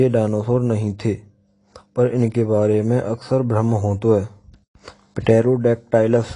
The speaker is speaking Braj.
yeh dinosaur nhi thei. Par inke bare mai braham hoto hay. Patilodictoras,